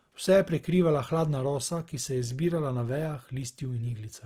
Vse je prekrivala hladna rosa, ki se je zbirala na vejah, listju in iglicah.